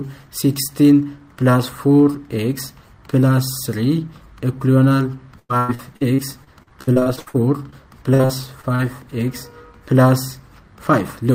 16 plus 4 x plus 3 equal 5 x plus 4 plus 5 x plus 5